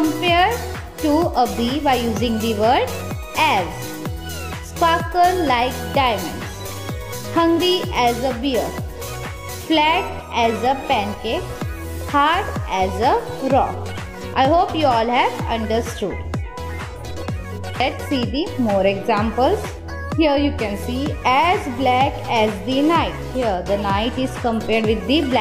compared to a bee by using the word as. Sparkle like diamonds. Hungry as a bear. Flat as a pancake. Hard as a rock. I hope you all have understood. Let's see the more examples. Here you can see as black as the night. Here the night is compared with the